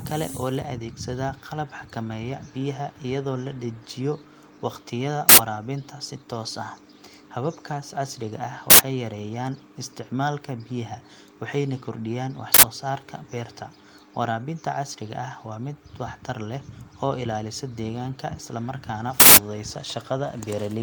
kale oo la adeegsadaa qalab xakameeya biyaha iyadoo la dejiyo waqtiyada waraabinta si toos ah. Hababkaas casriga ah waxay yareeyaan isticmaalka biyaha waxayna kordhiyaan wax soo saarka beerta. Waraabinta casriga ah waa mid waxtar leh oo ilaalisa deegaanka isla markaana fududeysa shaqada beeraleyda.